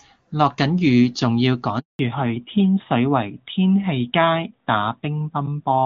落緊雨仲要趕住去天水圍天喜街打乒乓波